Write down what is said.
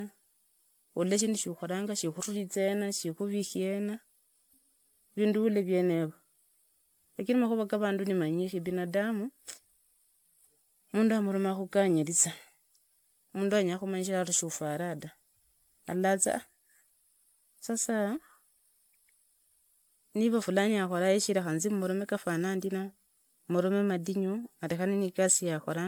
ulle shindu shukhoranga shikhururizi ena, shikherikhi hesla, vindu khari vienavo, lavori makhura garandu ni manyishi, binadamu mundu amalombe guangariza mundu hamanyi kiruto cha ufaraa ta allaza ata sasa niva fulani amarima ndina amoroma madinyu, nevea nzi marome gafana ndina, morome mahoyee arekhane niigasi yakholanga,